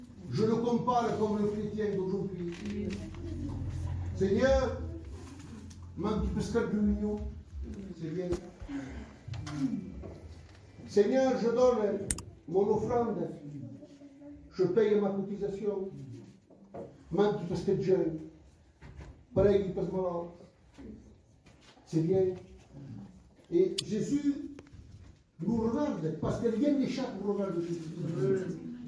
Je le compare comme le chrétien d'aujourd'hui. Seigneur, manque petit Pascal de l'union, c'est bien. Seigneur, je donne mon offrande, je paye ma cotisation. Manque petit Pascal jeune, pareil, il passe C'est bien. Et Jésus nous regarde, parce que rien n'échappe au regard de Jésus.